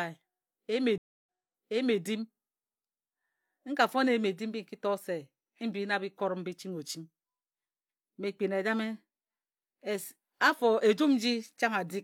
eyim edim n ka fon eyim edim mbi n ki to se mbi na bi kore m bi ching o ching. Mme ekpin ejame es afo ejum nji chang a dik